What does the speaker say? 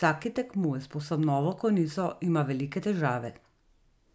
"Vsak, ki tekmuje s povsem novo konico, ima velike težave.